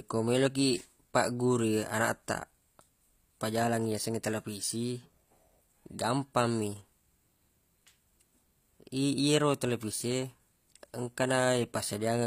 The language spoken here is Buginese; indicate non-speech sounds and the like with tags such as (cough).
meloq kiq pagguru anaq taq pajalang yasengnge telepisi gampammi (hesitation) yero telepisi e engka na ye passediangengngi